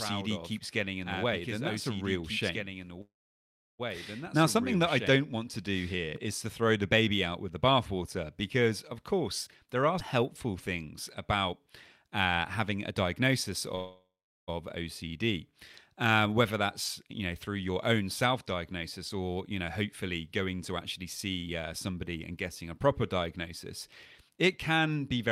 proud of uh, because ocd keeps getting in the way then that's a real shame now, something that I don't want to do here is to throw the baby out with the bathwater because, of course, there are helpful things about uh, having a diagnosis of OCD. Um, whether that's you know through your own self-diagnosis or you know hopefully going to actually see uh, somebody and getting a proper diagnosis it can be